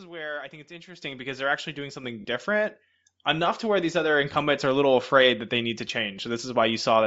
is where I think it's interesting because they're actually doing something different enough to where these other incumbents are a little afraid that they need to change. So this is why you saw that